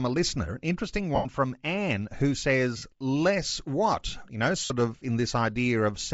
a listener, an interesting one from Anne, who says, Less what? You know, sort of in this idea of